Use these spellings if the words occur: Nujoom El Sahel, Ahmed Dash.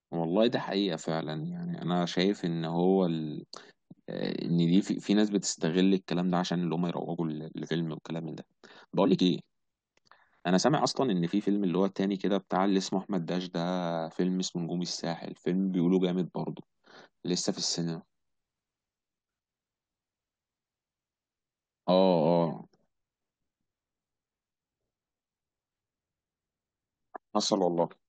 والله ده حقيقة فعلا يعني انا شايف ان هو ال... آه، ان دي في, في ناس بتستغل الكلام ده عشان اللي هم يروجوا ل- لفيلم والكلام من ده بقول لك ايه انا سامع اصلا ان في فيلم اللي هو التاني كده بتاع اللي اسمه احمد داش ده فيلم اسمه نجوم الساحل فيلم بيقولوا جامد برضه لسه في السينما اه اه حصل والله